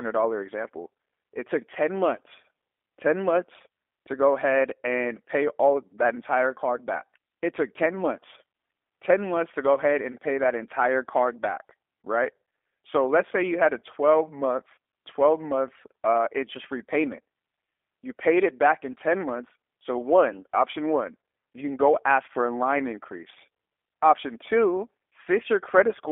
$500 example. It took 10 months, 10 months to go ahead and pay all that entire card back. It took 10 months, 10 months to go ahead and pay that entire card back, right? So let's say you had a 12 month 12 month uh, interest free payment. You paid it back in 10 months. So one, option 1, you can go ask for a line increase. Option 2, since your credit